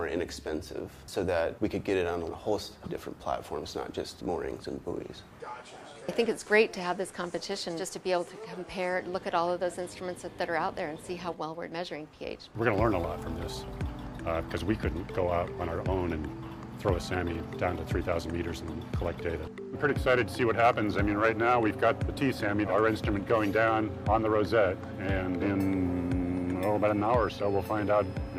inexpensive so that we could get it on a whole different platforms, not just moorings and buoys. I think it's great to have this competition just to be able to compare, look at all of those instruments that, that are out there and see how well we're measuring pH. We're going to learn a lot from this because uh, we couldn't go out on our own and throw a SAMI down to 3,000 meters and collect data. I'm pretty excited to see what happens. I mean, right now we've got the T-SAM, our instrument going down on the rosette, and in oh, about an hour or so we'll find out